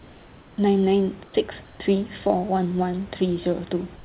nine nine six three four one one three Zero two